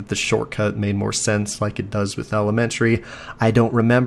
that the shortcut made more sense like it does with Elementary. I don't remember,